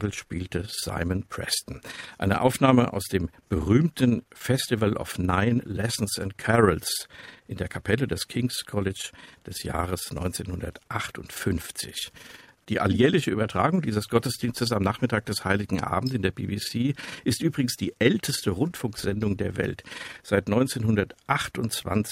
spielte Simon Preston. Eine Aufnahme aus dem berühmten Festival of Nine Lessons and Carols in der Kapelle des King's College des Jahres 1958. Die alljährliche Übertragung dieses Gottesdienstes am Nachmittag des Heiligen Abend in der BBC ist übrigens die älteste Rundfunksendung der Welt. Seit 1928